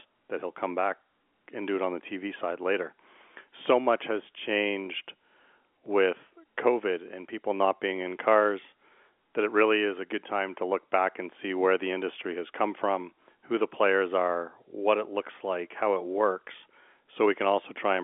that he'll come back and do it on the TV side later. So much has changed with COVID and people not being in cars that it really is a good time to look back and see where the industry has come from, who the players are, what it looks like, how it works. So we can also try and